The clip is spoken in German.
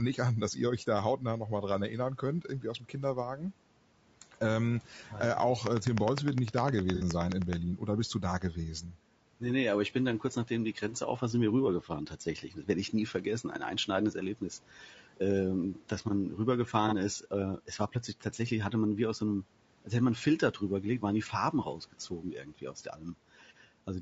nicht an, dass ihr euch da hautnah nochmal dran erinnern könnt, irgendwie aus dem Kinderwagen. Ähm, äh, auch äh, Tim Bolz wird nicht da gewesen sein in Berlin. Oder bist du da gewesen? Nee, nee, aber ich bin dann kurz nachdem die Grenze auf war, sind wir rübergefahren tatsächlich. Das werde ich nie vergessen. Ein einschneidendes Erlebnis, ähm, dass man rübergefahren ist. Äh, es war plötzlich, tatsächlich hatte man wie aus so einem, als hätte man einen Filter drüber gelegt, waren die Farben rausgezogen irgendwie aus allem. Also